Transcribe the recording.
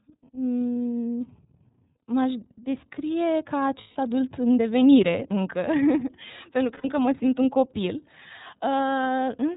Mm, m-aș descrie ca acest adult în devenire încă, pentru că încă mă simt un copil, uh, însă